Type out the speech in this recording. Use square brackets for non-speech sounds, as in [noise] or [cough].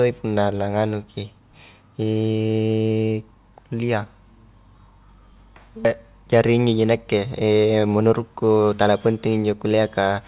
punna la nganuki [hesitation] kuliah, [hesitation] jari injoji nakke [hesitation] menurutku tala penting injo kuliah, ka